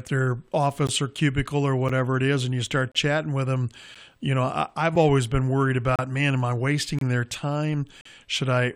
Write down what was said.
their office or cubicle or whatever it is, and you start chatting with them. You know, I, have always been worried about, man, am I wasting their time? Should I?